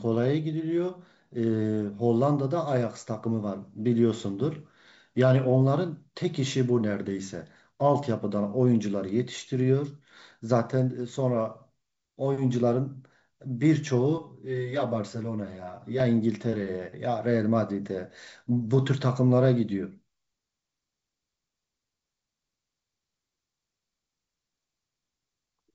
kolaya gidiliyor. Ee, Hollanda'da Ajax takımı var biliyorsundur. Yani onların tek işi bu neredeyse. Altyapıdan oyuncuları yetiştiriyor. Zaten e, sonra oyuncuların birçoğu e, ya Barcelona'ya ya İngiltere'ye ya Real Madrid'e bu tür takımlara gidiyor.